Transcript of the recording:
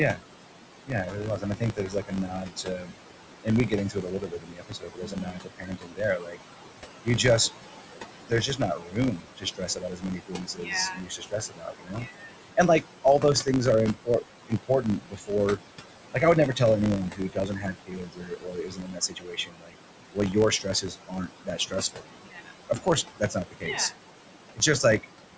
yeah. Yeah. Yeah, it really was. And I think there's like a nod to, and we get into it a little bit in the episode, but there's a mm-hmm. nod to mm-hmm. parenting there. Like you just, there's just not room to stress about as many things as yeah. you used to stress about, you know? Yeah. And like all those things are import, important before, like I would never tell anyone who doesn't have kids or, or isn't in that situation, like, well, your stresses aren't that stressful. Yeah. Of course, that's not the case. Yeah. It's just like